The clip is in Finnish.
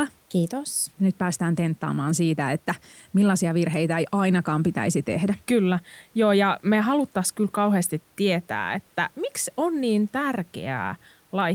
Kiitos. Nyt päästään tenttaamaan siitä, että millaisia virheitä ei ainakaan pitäisi tehdä. Kyllä, joo ja me haluttaisiin kyllä kauheasti tietää, että miksi on niin tärkeää